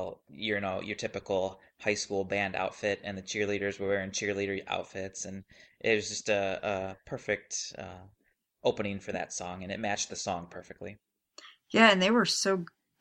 well, you know, your typical high school band outfit, and the cheerleaders were wearing cheerleader outfits, and it was just a, a perfect uh, opening for that song, and it matched the song perfectly. Yeah, and they were so